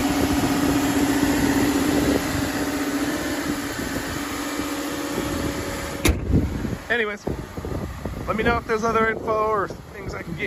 anyways, let me know if there's other info or things I can get